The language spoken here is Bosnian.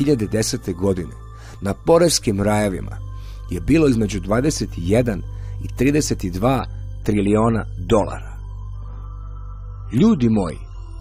2010. godine, na porevskim rajevima je bilo između 21 i 32 trilijona dolara. Ljudi moji,